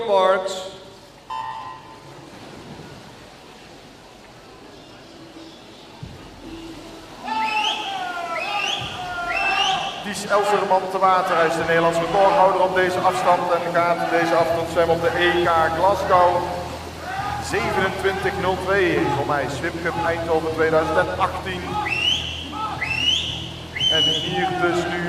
marks. Ties Elserman te water. Hij is de Nederlandse recordhouder op deze afstand. En gaat deze afstand zwemmen op de EK Glasgow. 27.02 voor mij. Swim Eindhoven 2018. En hier dus nu